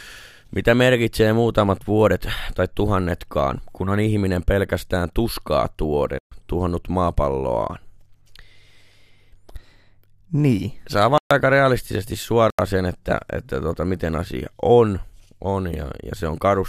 mitä merkitsee muutamat vuodet tai tuhannetkaan, kunhan ihminen pelkästään tuskaa tuoden tuhannut maapalloaan. Niin. Sä avaat aika realistisesti suoraan sen, että, että tota, miten asia on, on ja, ja se on karusti